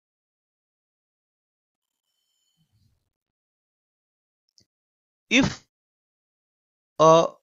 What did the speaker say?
if a